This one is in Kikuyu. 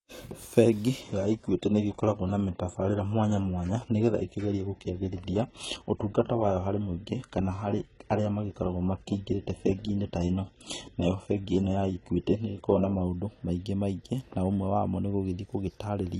Bengi ya Equity nĩgĩkoragwo na tabarĩra mwanya mwanya, nĩgetha ĩkĩgerie gũkĩagĩrithia ũtungata wayo harĩ mũingĩ, kana harĩ arĩa makoragwo makĩingĩrĩte benginĩ ta ĩno. Nayo bengi ĩno ya Equity nĩgĩkoragwo na maũndũ maingĩ maingĩ na ũmwe wamo nĩ gũgĩthiĩ gũtarĩria